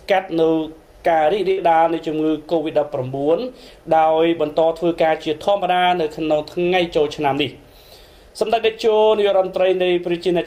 ្កាត់នៅការរីករាលដាលនៃជំងឺ Covid-19 ដោយ បន្តធ្វើការជាធម្មតានៅក្នុងថ្ងៃចូលឆ្នាំនេះ។សម្ដេចតេជោនាយករដ្ឋមន្ត្រីនៃប្រជាណា